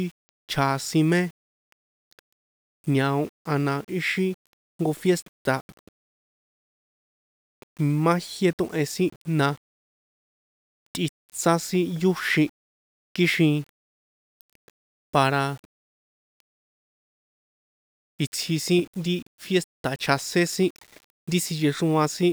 chjasin mé ñao a na ixi jnko fiésta̱ imá jié tóhen sin na tꞌitsá sin yóxin kixin para itsji sin ri fiésta̱ chjasén sin ri sinchexroan sin